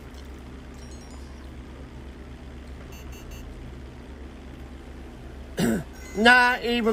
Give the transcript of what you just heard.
not even